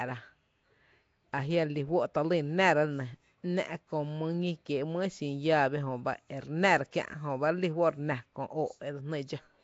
ajia’ re lí fó’ talý re nⱥrá la nɇ, ‘nⱥ’ kö mý ekiee’ kö mý ñí exin llave jö bá re lí fó’ renⱥ kö óó’ e dse jný dxó.